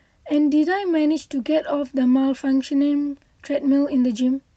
and did I manage to get off the malfunctioning treadmill in the gym